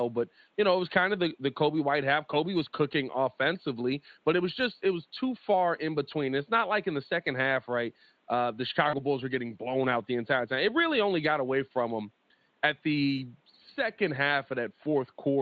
But you know, it was kind of the, the Coby White half. Coby was cooking offensively, but it was just it was too far in between. It's not like in the second half, right? Uh, the Chicago Bulls were getting blown out the entire time. It really only got away from them at the second half of that fourth